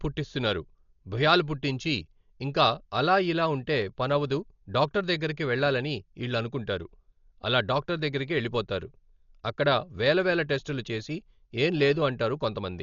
పుట్టిస్తున్నారు, భయాలు పుట్టించి ఇంకా అలా ఇలా ఉంటే పనవదు డాక్టర్ దగ్గరకు వెళ్లాలని ఈళ్లనుకుంటారు, అలా డాక్టర్ దగ్గరికెళ్లిపోతారు, అక్కడ వేల వేల టెస్టులు చేసి ఏంలేదు అంటారు కొంతమంది